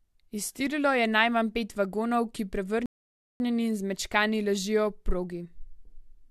Iztirilo je najmanj pet vagonov, ki prevrnjeni in zmečkani ležijo ob progi.